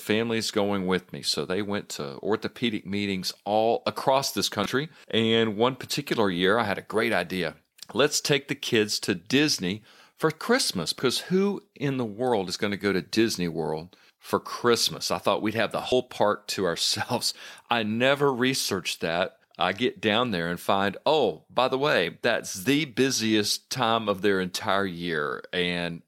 family's going with me. So they went to orthopedic meetings all across this country. And one particular year, I had a great idea. Let's take the kids to Disney for Christmas because who in the world is going to go to Disney World for Christmas? I thought we'd have the whole park to ourselves. I never researched that I get down there and find, oh, by the way, that's the busiest time of their entire year. And